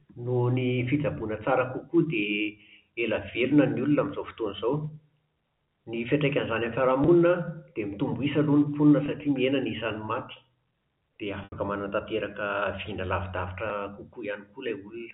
Noho ny fitsaboana tsara kokoa dia ela velona ny olona amin'izao fotoana izao. Ny fiantraikan'izany amin'ny fiarahamonina an dia mitombo isa aloha ny mponina satria mihena ny isan'ny maty. Dia afaka manatanteraka vina lavidavitra kokoa ihany koa ilay olona